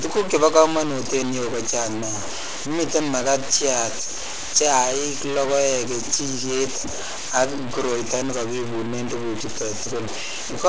Tuguk chebo komonut en iyeu ko chang nia miten makatyat ,chaik ,lokoek ,kechiket ak koroito nekakibunen korotwechu